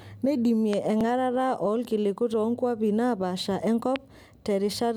Neidimie engarata oolkiliku toonkwapi naapasha enkop terishat